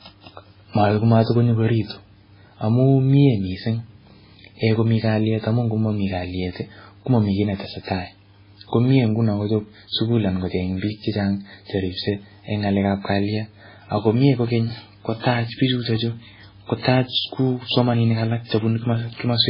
matikonyokoritu. Amu mie missing komii klyet amu ngomammi kalyet, komami kiy netesetai. Ko miee nguno kochop sukul anan kocheng biik chechang che ripsei eng ng'alekap kalyet. Ako miee kokeny kotach bichutochu, kotach kuu kipsomaninik alak chebunu kima-kimaswek